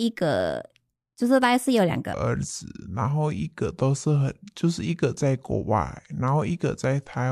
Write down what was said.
一个就是大概是有两个儿子，然后一个都是很就是一个在国外，然后一个在台